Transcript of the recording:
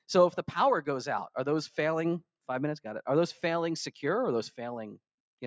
So if the power goes out, are those failing, five minutes, got it, are those failing secure? Are those failing, you